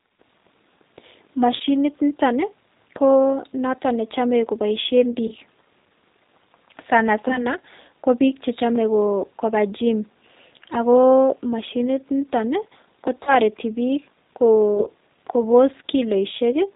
Mashinit nitoni ko noto ne chame koboisie piik sanasana ko piik che chome koba gyme, ako mashinit nitoni kotoreti piik kobos kiloisiek ii.